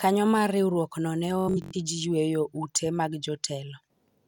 jakanyo mar riwruok no ne omi tij yweyo ute mag jotelo